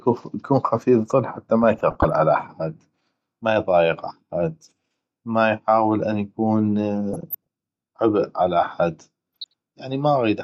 يكون خفيف ضل حته ما يثقل على احد ما يضايق احد ما يحاول أن يكون عبيء على احد يعني ما نغيد